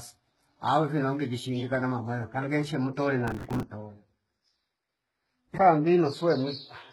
awe vinongi jishindikana mama yopa nongeshe mutole nange kumtola. Twa mbino suwe muwesipa